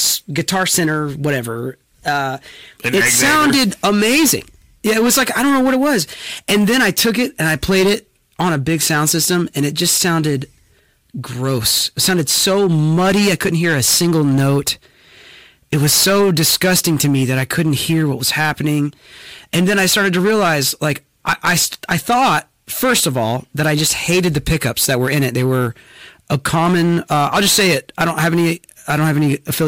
guitar center whatever. Uh, it sounded amazing. Yeah, it was like I don't know what it was. And then I took it and I played it on a big sound system, and it just sounded gross. It sounded so muddy. I couldn't hear a single note it was so disgusting to me that I couldn't hear what was happening. And then I started to realize, like, I, I, I, thought, first of all, that I just hated the pickups that were in it. They were a common, uh, I'll just say it. I don't have any, I don't have any